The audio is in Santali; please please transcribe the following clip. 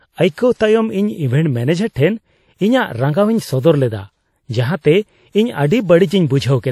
ᱟᱭᱠᱟᱹᱣ ᱛᱟᱭᱚᱢ ᱤᱧ ᱤᱵᱷᱮᱱᱴ ᱢᱚᱱᱮᱡᱟᱨ ᱴᱷᱮᱱ ᱤᱧᱟᱹᱜ ᱨᱟᱸᱜᱟᱣᱤᱧ ᱥᱚᱫᱚᱨ ᱞᱮᱫᱟ, ᱡᱟᱸᱦᱟᱛᱮ ᱤᱧ ᱟᱹᱰᱤ ᱵᱟᱹᱲᱤᱡ ᱤᱧ ᱵᱩᱡᱷᱟᱹᱣ ᱠᱮᱫᱟ